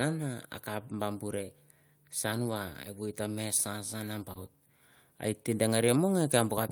na ikup bambu ke san wa banut itegerio tiwan sasa nambua yia